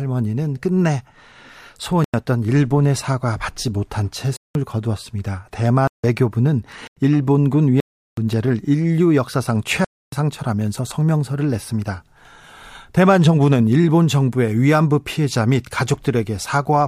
할머니는 끝내 소원이었던 일본의 사과 받지 못한 채 숨을 거두었습니다. 대만 외교부는 일본군 위안부 문제를 인류 역사상 최악의 상처라면서 성명서를 냈습니다. 대만 정부는 일본 정부의 위안부 피해자 및 가족들에게 사과와